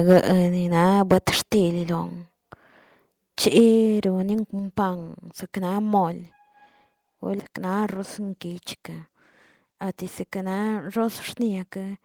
tobdangueneꞌ naꞌ buet xtililon, chironi kon pan kna mol welkna rosenkich atisekenaꞌ rosxniake